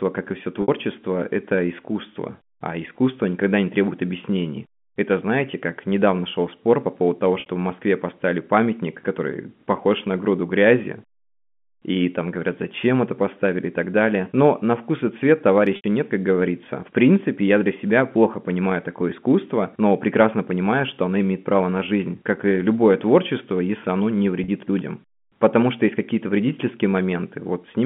как и все творчество, это искусство а искусство никогда не требует объяснений. Это знаете, как недавно шел спор по поводу того, что в Москве поставили памятник, который похож на груду грязи, и там говорят, зачем это поставили и так далее. Но на вкус и цвет товарища нет, как говорится. В принципе, я для себя плохо понимаю такое искусство, но прекрасно понимаю, что оно имеет право на жизнь, как и любое творчество, если оно не вредит людям. Потому что есть какие-то вредительские моменты, вот с